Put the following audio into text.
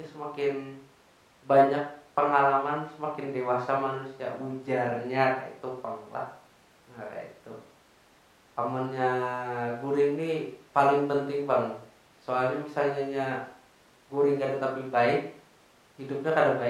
semakin banyak pengalaman semakin dewasa manusia, ujarnya kaytu pang lah. Nah kaytu. Amunnya guring nih paling penting pang, soalnya misalnya inya guring kada tapi baik hidupnya kada baik